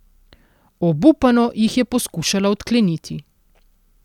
Obupano jih je poskušala odkleniti.